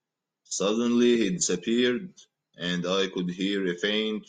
Suddenly, he disappeared, and I could hear a faint